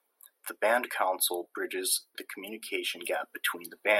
The Band Council bridges the communication gap between the band